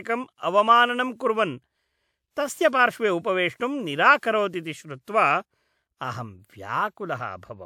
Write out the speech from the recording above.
अवमाननं कुर्वन्, तस्य पार्श्वे उपवेष्टुं निराकरोत् इति श्रुत्वा अहं व्याकुलः अभवम्।